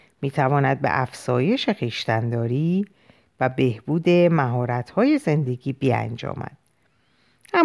می تواند به افزایش خیشتنداری و بهبود مهارت های زندگی بیانجامد.